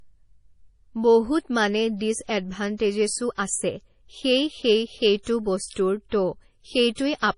বহুত মানে ডিজএডভাণ্টেজেচো আছে সেই সেই সেইটো বস্তুৰ ত' সেইটোৱেই